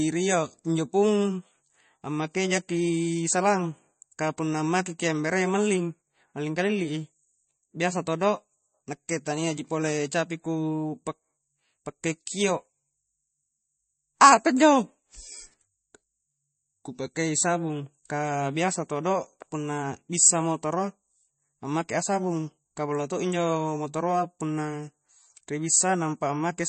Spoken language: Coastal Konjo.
ri-rio injo pung ammakei jaki salang ka punna ammake ki embere malling-malling kalilli i biasa todo nakke talia ji capi ku pak-pakkio-kio apanjo ku pakei sabung ka biasa todo punna bissa motoro ammake a sabung ka ballo todo injo motoroa a punna ri bissa nampa make